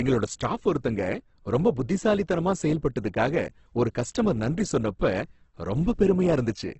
எங்களோட ஸ்டாஃப் ஒருத்தங்க ரொம்ப புதிசாலித்தனமா செயல்பட்டதுக்காக ஒரு கஸ்ட்டமர் நன்றி சொன்னப்ப ரொம்ப பெருமையா இருந்துச்சு.